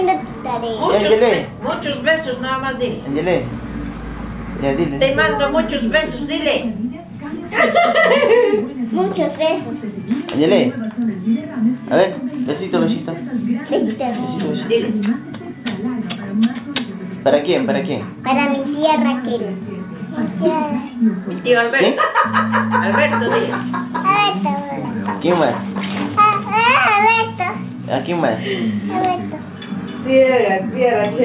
tu tarea. Muchos, muchos besos, nada más dile. Angelé, Ya dile. Te mando muchos besos, dile. muchos besos. Angelé, A ver, besito, besito. Besito. Besito, Dile. ¿Para quién? ¿Para quién? Para mi tía Raquel. Mi tío Alberto. ¿Quién? Alberto, dile. Alberto. ¿Quién más? ¿A quién más? Roberto. Tía, tía